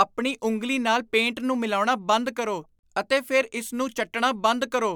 ਆਪਣੀ ਉਂਗਲੀ ਨਾਲ ਪੇਂਟ ਨੂੰ ਮਿਲਾਉਣਾ ਬੰਦ ਕਰੋ ਅਤੇ ਫਿਰ ਇਸ ਨੂੰ ਚੱਟਣਾ ਬੰਦ ਕਰੋ।